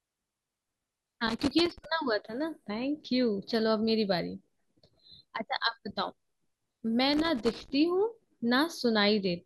हाँ क्योंकि ये सुना हुआ था ना थैंक यू चलो अब मेरी बारी अच्छा आप बताओ मैं ना दिखती हूँ ना सुनाई देती